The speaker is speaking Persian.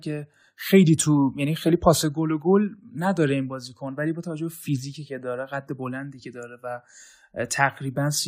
که خیلی تو یعنی خیلی پاس گل و گل نداره این بازیکن ولی با توجه فیزیکی که داره قد بلندی که داره و تقریبا